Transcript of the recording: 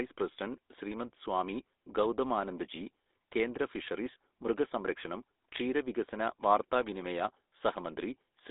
vice president Shrimad Swami Gautamanandaji, കേന്ദ്ര fisheries, മൃഗസംരക്ഷണം, ക്ഷീരവികസന വാർത്താവിനിമയ സഹമന്ത്രി